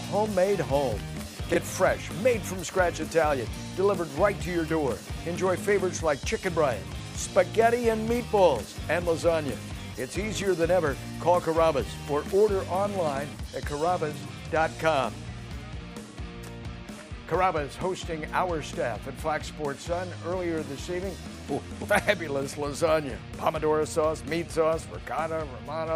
homemade home. Get fresh, made from scratch Italian, delivered right to your door. Enjoy favorites like chicken Bryan, spaghetti and meatballs, and lasagna. It's easier than ever. Call Carrabba's or order online at carrabba's.com. Carrabba's hosting our staff at Fox Sports Sun earlier this evening. Ooh, fabulous lasagna, pomodoro sauce, meat sauce, ricotta, romano.